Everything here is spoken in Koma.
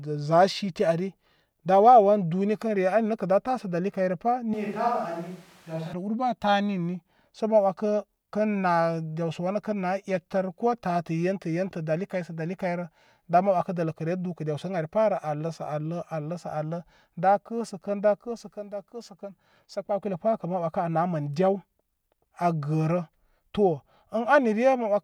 za siti ari da wawəwan duni kən re ani nəkə da tasə dəli kayrəpa ni tanə ani dewsə ar ar bə ata ninni sə mə wəkə kən na dewsə wanə kən na ettər ko tafə yentə yentə dali kay sə dali kayrə daŋ mə wərkə də'ə kə re dukə dewsə ən ay parə allə sə allə allə sə allə da kəsəkən da kəsəkən da kəsə kən sə pa kulə pakə ma wəkə ana mən dew agərə to ən anire mə